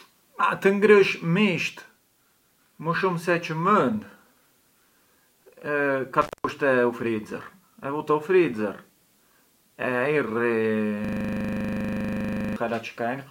Të ngrësh misht më shum se çë mënd, ka vush te u freezer, e vu te u freezer e ai rri hera çë